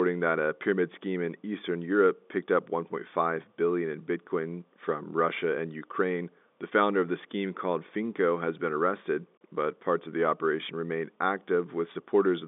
that a pyramid scheme in Eastern Europe picked up 1.5 billion in Bitcoin from Russia and Ukraine. The founder of the scheme called Finiko has been arrested but parts of the operation remain active with supporters of